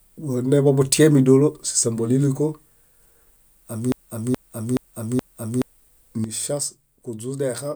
búnebutiemidolo sísambaliliko, amiñahuõṗ niŝias kuźũdexã,